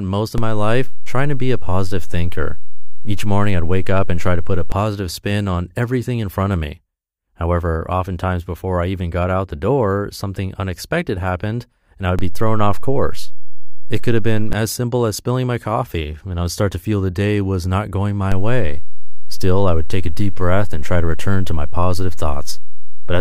most of my life trying to be a positive thinker. Each morning I'd wake up and try to put a positive spin on everything in front of me. However, oftentimes before I even got out the door, something unexpected happened and I would be thrown off course. It could have been as simple as spilling my coffee, and I would start to feel the day was not going my way. Still, I would take a deep breath and try to return to my positive thoughts. But as